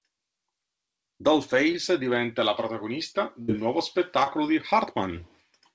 Doll Face diventa la protagonista del nuovo spettacolo di Hartman.